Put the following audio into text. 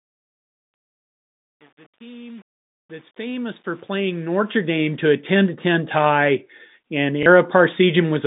Spartan team is the team that's famous for playing Notre Dame to a 10 to 10 tie. And Ara Parseghian was